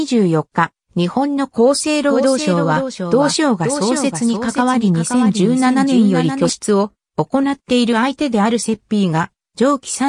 24日、日本の厚生労働省は、同省が創設に関わり2017年より拠出を行っている相手であるセッピーが上記3